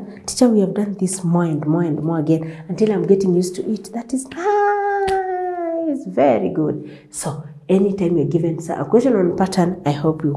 Teacher, we have done this more and more and more again until I'm getting used to it. That is nice. Very good. So anytime you're given a question on pattern, I hope you